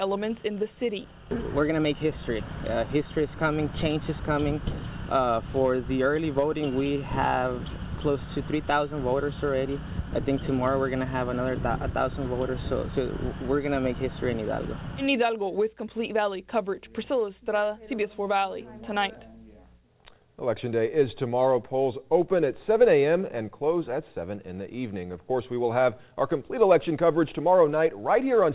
elements in the city. We're going to make history. Uh, history is coming, change is coming. Uh, for the early voting, we have close to 3,000 voters already. I think tomorrow we're going to have another 1,000 voters, so, so we're going to make history in Hidalgo. In Hidalgo, with Complete Valley coverage, Priscilla Estrada, CBS 4 Valley, tonight. Election day is tomorrow. Polls open at 7 a.m. and close at 7 in the evening. Of course, we will have our complete election coverage tomorrow night right here on